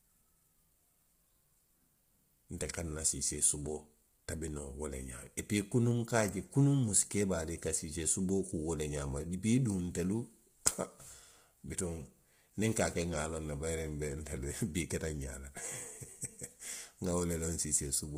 Ntelu ka nna siisee tabi no wo le ňaa. Epuwii, kunuŋ nka a je, kunuŋ musu keebaalu, i ka siisee suboo kuu wo le ňaama. bii duŋ ntelu. aha, bituŋ. niŋ nka a ke, nŋa loŋ ne bayiri nbe, ntelu, bii keta nňaa la le nŋa wo le loŋ siisee suboo